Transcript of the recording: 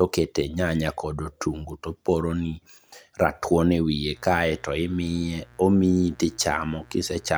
tokete nyanya kod otungu toporo ni ratuon e wiye kae to omiyi to ichamo kisechamo